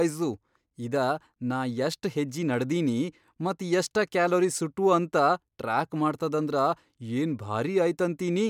Device ಇದ ನಾ ಯಷ್ಟ್ ಹೆಜ್ಜಿ ನಡದೀನಿ ಮತ್ ಯಷ್ಟ ಕ್ಯಾಲೋರಿ ಸುಟ್ವು ಅಂತ ಟ್ರಾಕ್ ಮಾಡ್ತದಂದ್ರ ಏನ್ ಭಾರೀ ಆಯ್ತಂತೀನಿ.